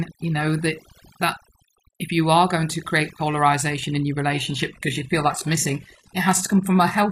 you know, that that if you are going to create polarization in your relationship because you feel that's missing, it has to come from a healthy